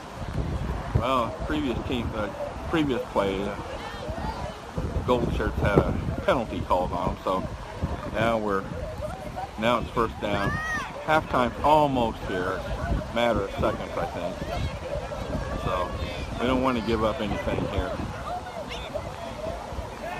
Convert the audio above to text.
Well, previous team, uh, previous play, uh, Gold Shirts had a penalty called on them, so now we're now it's first down. Halftime's almost here. Matter of seconds, I think. So we don't want to give up anything here.